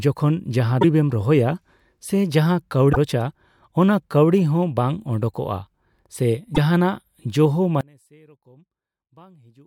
ᱡᱚᱠᱷᱚᱱ ᱡᱟᱦᱟᱸ ᱫᱩᱨᱤᱵ ᱮᱢ ᱨᱚᱦᱚᱭᱟ ᱥᱮ ᱡᱟᱦᱟᱸ ᱠᱟᱣᱰᱤᱢ ᱠᱷᱚᱨᱚᱪᱟ ᱚᱱᱟ ᱠᱟᱣᱰᱤ ᱦᱚᱸ ᱵᱟᱝ ᱚᱸᱰᱳᱝᱚᱜᱼᱟ ᱥᱮ ᱡᱟᱦᱟᱸᱱᱟᱜ ᱡᱚᱦᱚ ᱢᱟᱱᱮ ᱥᱮ ᱨᱚᱠᱚᱢ ᱵᱟᱝ ᱦᱤᱡᱩᱜᱼᱟ